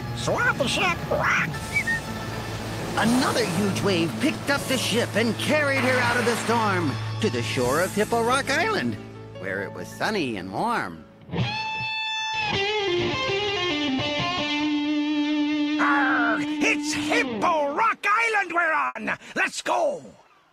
swab the ship. Another huge wave picked up the ship and carried her out of the storm to the shore of Hippo Rock Island, where it was sunny and warm. it's Hippo Rock Island we're on! Let's go!